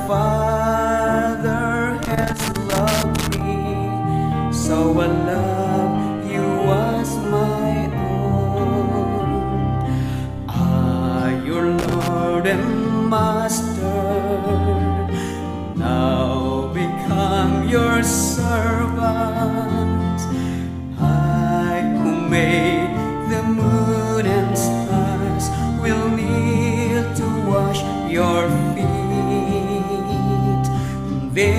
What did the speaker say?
Father has loved me, so I love.